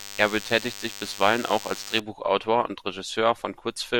Er betätigt sich bisweilen auch als Drehbuchautor und Regisseur von Kurzfilmen